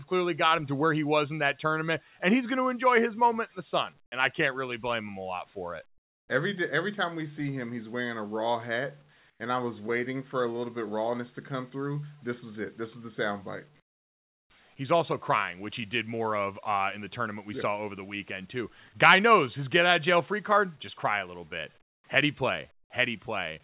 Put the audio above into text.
clearly got him to where he was in that tournament, and he's going to enjoy his moment in the sun. And I can't really blame him a lot for it. Every every time we see him, he's wearing a raw hat, and I was waiting for a little bit rawness to come through. This was it. This was the soundbite. He's also crying, which he did more of uh, in the tournament we yes. saw over the weekend too. Guy knows his get out of jail free card. Just cry a little bit. Heady play, heady play.